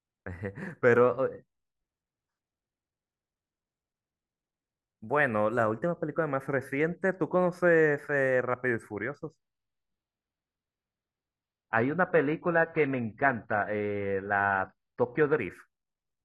Pero eh, bueno, la última película más reciente, ¿tú conoces eh, Rápido y Furioso? Hay una película que me encanta, eh, la Tokyo Drift.